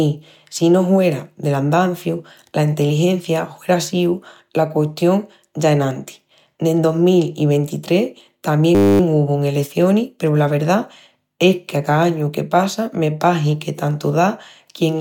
i, si no huera del andanciu, la enteligencia huera síu la custión ya enantis. Nel dos mil i ventitrés tamién uvun elecionis peru la verdá es que a ca añu que passa me pahi que tantu da quien